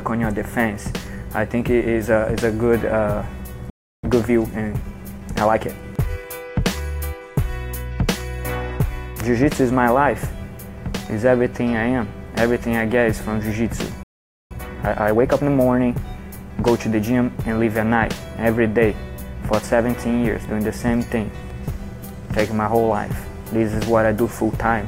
on your defense. I think it is a, is a good, uh, good view and I like it. Jiu-Jitsu is my life. It's everything I am. Everything I get is from Jiu-Jitsu. I, I, wake up in the morning, go to the gym, and leave at night, every day, for 17 years, doing the same thing, taking my whole life. This is what I do full time.